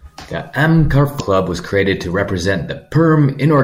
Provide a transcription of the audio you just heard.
The Amkar club was created to represent the Perm